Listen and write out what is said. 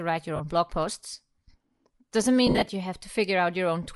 write your own blog posts doesn't mean that you have to figure out your own